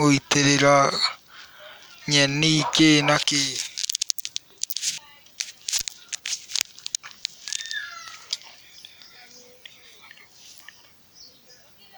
gũitĩrĩra, nyeni, kĩ na kĩ.